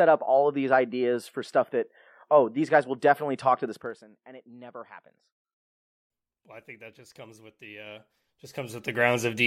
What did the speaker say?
up all of these ideas for stuff that oh, these guys will definitely talk to this person and it never happens. Well, I think that just comes with the uh just comes with the grounds of